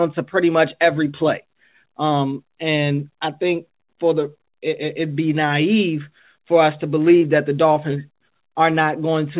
to pretty much every play. Um, and I think for the it, it'd be naive for us to believe that the Dolphins are not going to